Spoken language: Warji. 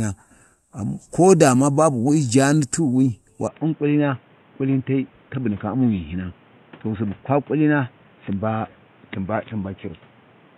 am kodama babu wi jani tighiwi wa U’nm ƙulina, ƙullinite, ta ɓu ndaka U’mmu ghinhyina, to Lthin Subu kwa ƙulina to Lthin ba Lthin ba kirau.